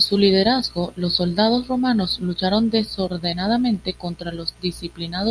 su liderazgo, los soldados romanos lucharon desordenadamente contra los disciplinados